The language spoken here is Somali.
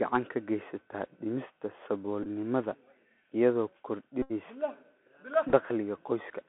gacan ka geysataa dhimista saboolnimada iyadoo kordhinaysa dakhliga qoyska.